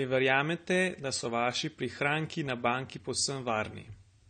verjamete, da so vaši prihranki na banki povsem varni?